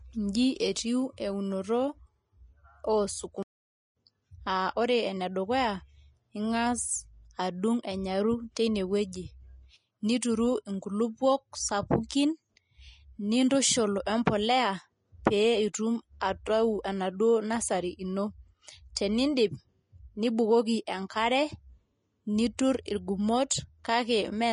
Inji etiu eunoto oosukuma aa ore ene dukuya ingas adung enyaru teine wueji nituru inkulupuok sapukin ,nintushul we mpolea pe itum aitayu enaduoo nursery ino, tenidip nibukoki enkare, nitur irgumot kake mme